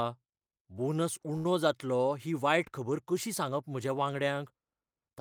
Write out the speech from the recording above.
Bonus उणो जातलो ही वायट खबर कशीं सांगप म्हज्या वांगड्यांक?